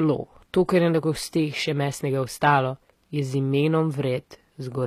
telo, to, kar je na kosteh še mesenega ostalo, je z imenom vred